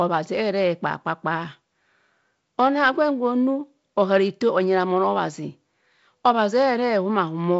obazi ehere ekpakpa kpaa onoo agwen gwe onu oharai hito onyi ramon obhazi obhazi ehere ehumo ahumo